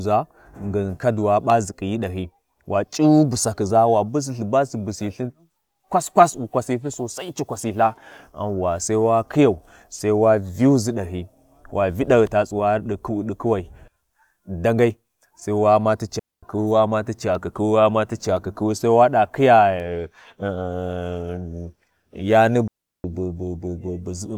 wi mbanai tagha tsigu